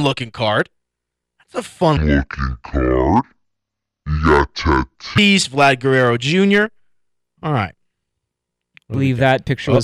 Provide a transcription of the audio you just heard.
looking card. That's a fun looking card. You got Tatis, Vlad Guerrero Jr. All right. What believe that picture oh, was